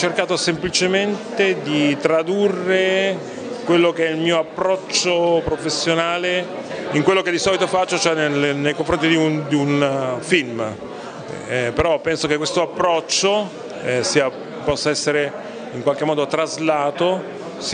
cercato semplicemente di tradurre quello che è il mio approccio professionale in quello che di solito faccio, cioè nel, nei confronti di un, di un eh, film. Eh, però penso che questo approccio eh, sia, possa essere in qualche modo traslato sia